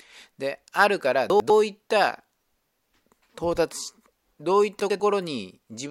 で、あるから、どういった到達どういったところに自